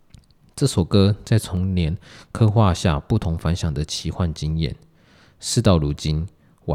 这首歌在童年刻画下不同凡响的奇幻经验。事到如今。我